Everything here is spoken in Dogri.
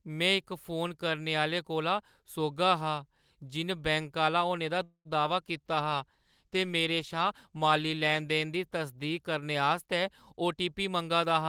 में इक फोन करने आह्‌ले कोला सोह्‌ग्गा हा जिन बैंक आह्‌ला होने दा दाह्‌वा कीता हा ते मेरे शा माली लैन-देन दी तसदीक करने आस्तै ओ. टी. पी. मंगा दा